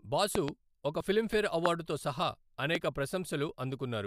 Boss ఒక Filmfare అవార్డుతో సహా అనేక ప్రశంసలు అందుకున్నారు.